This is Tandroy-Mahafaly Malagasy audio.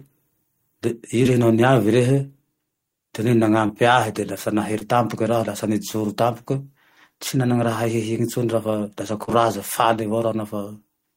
de i rehe naho niavy rehe, otrany hoe nanampy ahy de lasa nahery tampoke raho, lasa nijoro tampoke, tsy nanane raha ahiahine tsony raho fa lasa-koraza, faly avao raho nafa,